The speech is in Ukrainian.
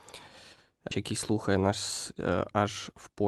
який слухає нас аж в